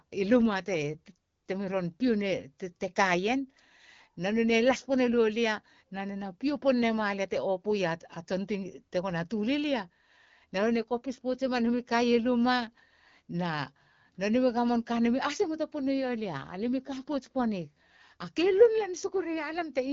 i luma temi ron piou te kaien. Na nonei las poni loulia nanena pio pon nema lia tara tson tegona töli lia, na nonei kopis poutsima nemi kaia i luma na nonei mi gamon ka na nonei e asingoto poni neiolia, alia mi ka pouts ponig. A ka e lunlan suku rea lam te